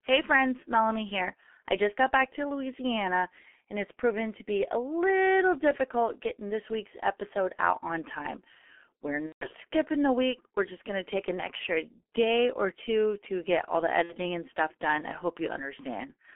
Hey friends, Melanie here. I just got back to Louisiana and it's proven to be a little difficult getting this week's episode out on time. We're not skipping the week. We're just going to take an extra day or two to get all the editing and stuff done. I hope you understand.